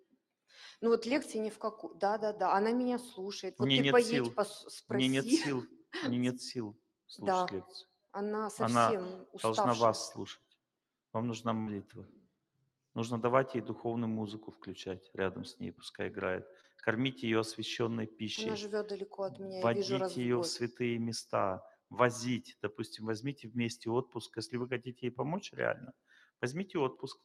Ну вот лекции ни в какую. Да, да, да. Она меня слушает. Вот Мне ты нет поедь, сил. Пос... спроси. Мне нет сил. Мне нет сил слушать да. лекцию. Она совсем она уставшая. должна вас слушать. Вам нужна молитва. Нужно давать ей духовную музыку включать рядом с ней, пускай играет. Кормить ее освященной пищей. Она живет далеко от меня, Водить ее в, святые места, возить. Допустим, возьмите вместе отпуск. Если вы хотите ей помочь реально, возьмите отпуск